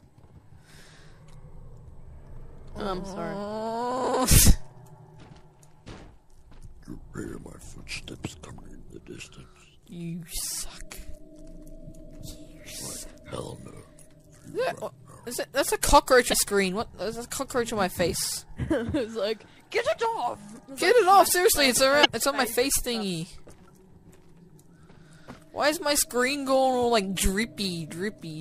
oh, I'm sorry. You hear my footsteps coming in the distance. You That's a, that's a cockroach screen. What? There's a cockroach on my face. it's like, get it off! It's get like, it off! Seriously, it's around. It's on my face thingy. Why is my screen going all like drippy, drippy?